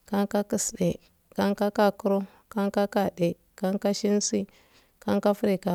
kanka kisde kanka gokuro kanka gade kanka sheis kankagigukum